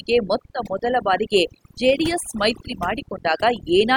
ಮೊತ್ತ ಮೊದಲ ಬಾರಿಗೆ ಎಸ್ ಮೈತ್ರಿ ಮಾಡಿಕೊಂಡಾಗ ಏನಾಯಿತು